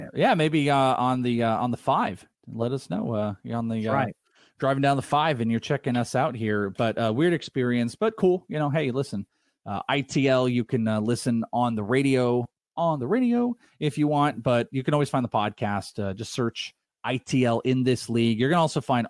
yeah, maybe uh, on the uh, on the five. Let us know. Uh, you're on the uh, right. driving down the five, and you're checking us out here. But uh, weird experience, but cool. You know, hey, listen, uh, ITL. You can uh, listen on the radio on the radio if you want, but you can always find the podcast. Uh, just search ITL in this league. You're gonna also find